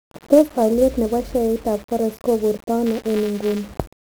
Tos' alyet ne po sheaitap forex koburtano eng' inguni